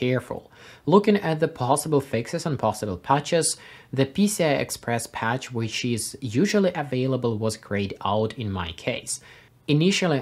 careful. Looking at the possible fixes and possible patches, the PCI Express patch which is usually available was grayed out in my case. Initially,